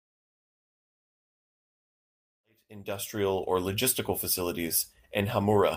Several electronic companies have light industrial or logistical facilities in Hamura.